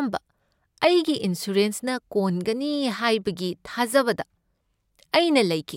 ꯑꯩꯒꯤ ꯏꯟꯁꯨꯔꯦꯟꯁꯅ ꯀꯣꯟꯒꯅꯤ ꯍꯥꯏꯕꯒꯤ ꯊꯥꯖꯕꯗ ꯑꯩꯅ ꯂꯩꯈꯤ꯫